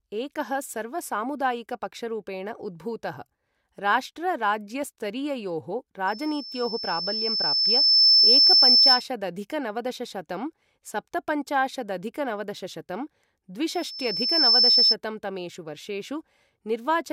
एकः सर्वसामुदायिक पक्षरूपेण उद्भूतः, राष्ट्र राज्य स्तरीययोः राजनीत्योः प्राबल्यं प्राप्य, एकपञ्चाशदधिक नवदशशतं, सप्तपञ्चाशदधिक नवदशशतं, द्विषष्ट्यधिक नवदशशतं तमेषु वर्षेषु निर्वाचनेषु